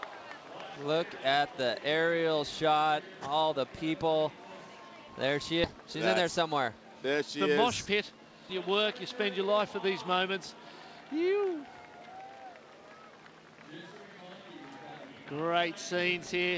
Look at the aerial shot, all the people. There she She's That's, in there somewhere. There she the is. The mosh pit. You work, you spend your life for these moments. You. Great scenes here,